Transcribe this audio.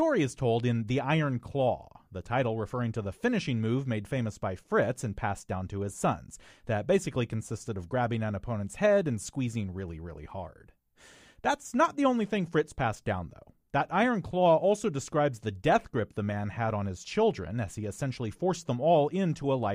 story is told in The Iron Claw, the title referring to the finishing move made famous by Fritz and passed down to his sons, that basically consisted of grabbing an opponent's head and squeezing really, really hard. That's not the only thing Fritz passed down, though. That iron claw also describes the death grip the man had on his children, as he essentially forced them all into a life